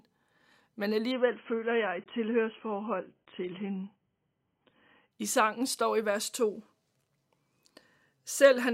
men alligevel føler jeg et tilhørsforhold til hende. I sangen står i vers 2. Selv han